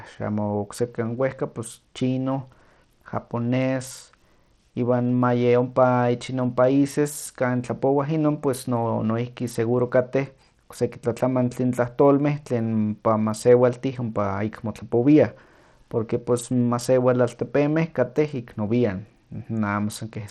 xamo oksekan wehka pus chino, japonés, iwan mayi ompa ich inon países kan tlapowah inon pues no- noihki seguro katteh okseki tlatlamantli n tlahtlmeh tlen ompa masewaltih ompa ik motlapowiah, porque pues masewalaltepemeh, katteh ik nowian, amo san keh